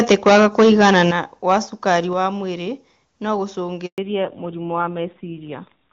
atĩ kwaga kũiganana kwa cukari wa mwĩrĩ nogũcũngĩrĩrie mũrimũ wa meciria